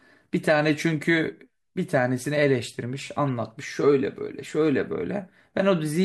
Bir tane çünkü bir tanesini eleştirmiş, anlatmış şöyle böyle, şöyle böyle. Ben o diziyi